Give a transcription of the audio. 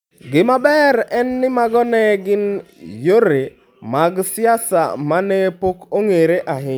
Gima ber en ni, mago ne gin yore mag siasa ma ne pok ong'ere ahinya.